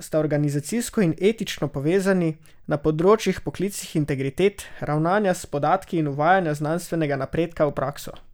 sta organizacijsko in etično povezani na področjih poklicnih integritet, ravnanja s podatki in uvajanja znanstvenega napredka v prakso.